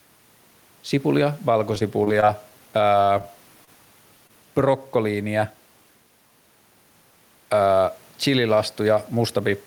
sipulia, valkosipulia, ää, brokkoliinia, ää, chililastuja, mustapippuria,